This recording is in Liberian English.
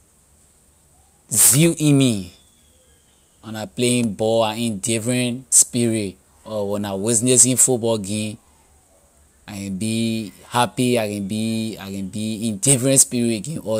zeal in me when I playing ley ball I in different spirit or when I witness fooball game I can be happy I ca be I can be in different spirit again